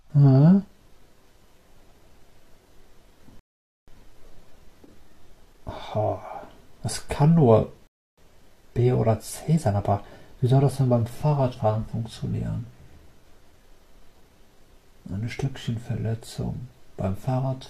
Hm? Oh, das kann nur B oder C sein, aber wie soll das denn beim Fahrradfahren funktionieren? Eine Stückchenverletzung. Beim